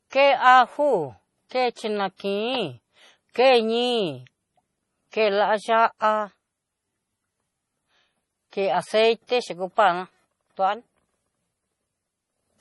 Ké ajo, ke chinakin, ké ñi'i, ké la ya'á, ké aceite che kupa la tual